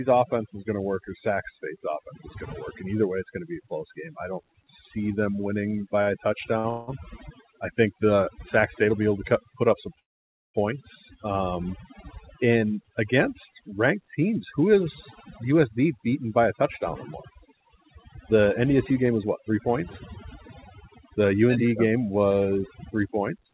offense is going to work, or Sac State's offense is going to work. And either way, it's going to be a close game. I don't see them winning by a touchdown. I think the Sac State will be able to put up some points. Um, and against ranked teams, who is USD beaten by a touchdown or more? The NDSU game was what three points? The UND game was three points,